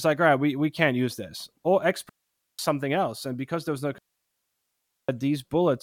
like, all right, we, we can't use this. All experts something else. And because there was no that these bullets